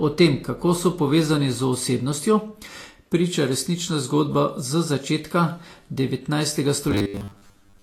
O tem, kako so povezani z osebnostjo, priča resnična zgodba z začetka devetnajstega stoletja.